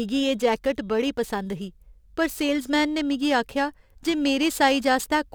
मिगी एह् जैकट बड़ी पसंद ही पर सेलसमैन ने मिगी आखेआ जे मेरे साइज आस्तै